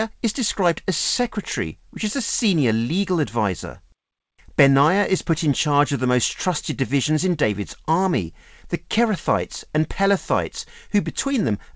is described as secretary, which is a senior legal advisor. Benaiah is put in charge of the most trusted divisions in David's army, the Kerethites and Pelethites, who between them